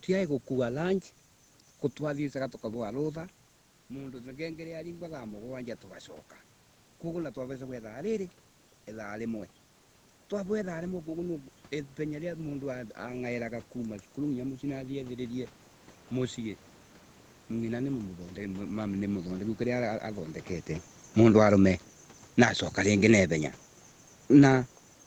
guria gukua lundi, ko twathiisaga tukarewa Rutha mundu ngebere yaringwa thamugwanja tugacoka. Koguo na twarecagithaa riri, ithaa rimwe. Twarewa ithaa rimwe kuirenya riria mund angairagakuma cukuru nginya mucii ni athii ethiririe mucii ngina nimumamu nimuthondeku kiria athondekete. Mundo arume. Ni acoka ringi ne irenya. Na